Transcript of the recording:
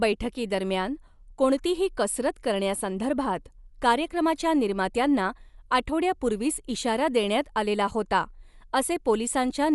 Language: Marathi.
बैठकीदरम्यान कोणतीही कसरत करण्यासंदर्भात कार्यक्रमाच्या निर्मात्यांना आठवड्यापूर्वीच इशारा देण्यात आलेला होता, असे पोलिसांच्या